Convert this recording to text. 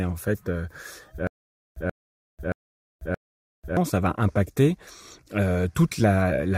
en fait, ça va impacter euh, toute la,